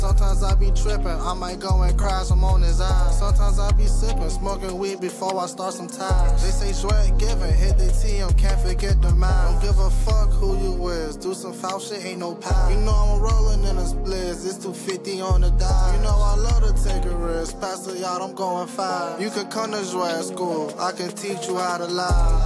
Sometimes I be tripping, I might go and crash, I'm on his eyes. Sometimes I be sipping, smoking weed before I start some ties. They say sweat giving, hit the TM, can't forget the mind. Don't give a fuck who you is, do some foul shit, ain't no pie. You know I'm rolling in a blizz, it's 250 on the dime. You know I love to take a risk, pass the yacht, I'm going five. You could come to Joy school, I can teach you how to lie.